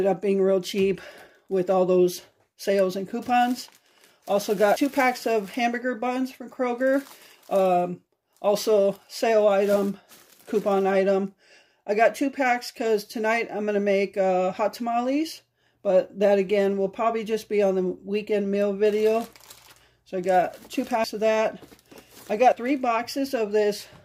up being real cheap with all those sales and coupons. Also got two packs of hamburger buns from Kroger. Um, also sale item, coupon item. I got two packs because tonight I'm going to make uh, hot tamales. But that, again, will probably just be on the weekend meal video. So I got two packs of that. I got three boxes of this